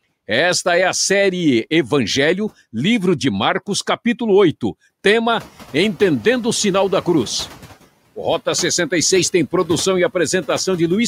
Esta é a série Evangelho, livro de Marcos, capítulo 8, tema Entendendo o Sinal da Cruz. O Rota 66 tem produção e apresentação de Luiz